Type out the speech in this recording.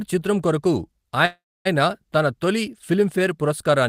చిత్రం కొరకు అయిన తన తొలి ఫిలింఫేర్ పురస్కారాన్ని